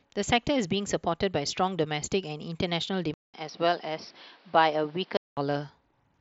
the sector is being supported by strong domestic and International demand as well as by A weaker dollar